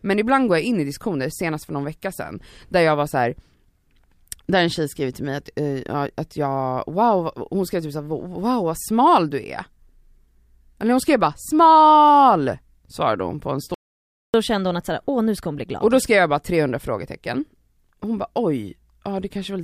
Men ibland går jag in i diskussioner, senast för någon vecka sedan, där jag var så här, där en tjej skrev till mig att, uh, att jag, wow, hon skrev typ såhär, wow vad smal du är. Eller hon skrev bara smal! Svarade hon på en story. då kände hon att såhär, åh nu ska hon bli glad. Och då skrev jag bara 300 frågetecken. hon bara oj, ja det kanske var